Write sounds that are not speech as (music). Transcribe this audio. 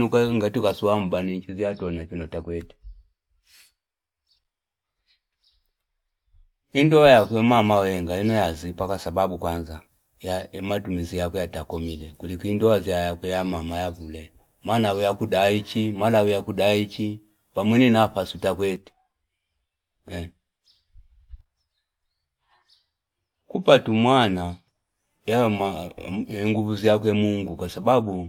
nga tuka swamba, nchizia dono, chino ata kuheti. Indo wazi ya mama wenga, ino ya zipa kasababu kwanza. Ya emadu mzi ya kuheti ata kumile. Kuliki indo wazi ya mma ya kule. Mana wia kuda haichi, mana wia kuda haichi, pamuni nafa, suta kuheti. (hesitation) Kupatumana yama mguvuzi yake mungu kwa sababu